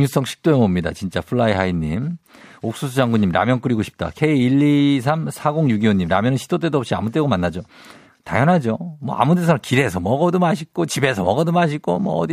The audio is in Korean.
역류성 식도염입니다. 진짜 플라이하이님. 옥수수 장군님 라면 끓이고 싶다. K12340625님 라면은 시도 때도 없이 아무 때고 만나죠. 당연하죠. 뭐 아무 데서나 길에서 먹어도 맛있고 집에서 먹어도 맛있고 뭐 어디야.